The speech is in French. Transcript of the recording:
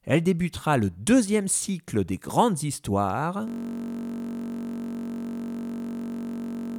Elle débutera le deuxième cycle des grandes histoires lieues.